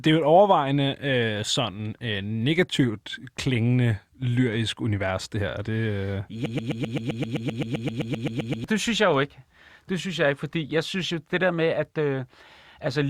er jo et overvejende øh, sådan øh, negativt klingende lyrisk univers, det her. Det, øh... Ja, det synes jeg jo ikke. Det synes jeg ikke, fordi jeg synes jo, det der med, at øh, altså,